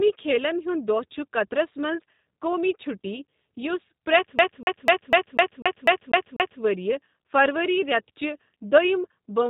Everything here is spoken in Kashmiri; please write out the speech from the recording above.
کھیلَن ہُند دۄہ چھُ قطرَس منٛز قومی چھُٹی، یُس پریتھ ؤرۍ یہ فروری ریتہ چہ د وٚیم